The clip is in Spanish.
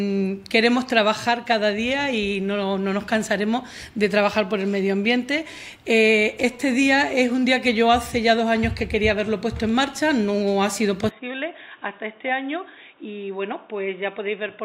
queremos trabajar cada día y no, nos cansaremos de trabajar por el medio ambiente. Eh, este día es un día que yo hace ya dos años que quería haberlo puesto en marcha. No ha sido posible hasta este año. Y bueno, pues ya podéis ver por